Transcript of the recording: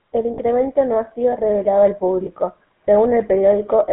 El incremento no ha sido revelado al público, según el periódico El